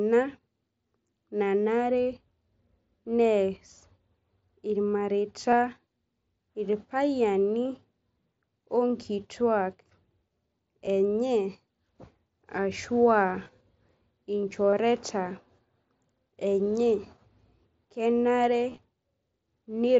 ena nanare nees irmareita irpayiani onkituaak enye ashu aa inchoreta enye kenare